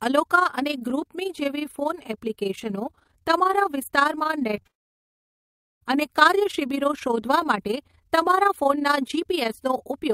અલોકા અને ગ્રુપમી જેવી ફોન એપ્લીકેશનો તમારા વિસ્તારમાં નેટવર્કિંગ અને કાર્યશિબિરો શોધવા માટે તમારા ફોનના જીપીએસનો